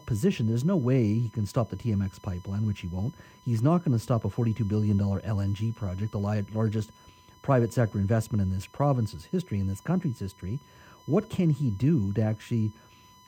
position. There's no way he can stop the TMX pipeline, which he won't. He's not going to stop a 42 billion dollar LNG project, the largest private sector investment in this province's history, in this country's history. What can he do to actually,